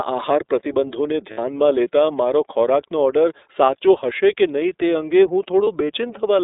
આહાર પ્રતિબંધોને ધ્યાનમાં લેતા, મારો ખોરાકનો ઓર્ડર સાચો હશે કે નહીં તે અંગે હું થોડો બેચેન થવા